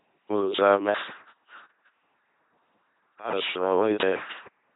Zan'mɛ, a zua oyɛrɛɛ.